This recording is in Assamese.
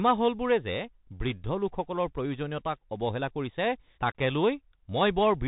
হলবোৰে যে বৃদ্ধ লোকসকলৰ প্ৰয়োজনীয়তাক অৱহেলা কৰিছে তাকে লৈ মই বৰ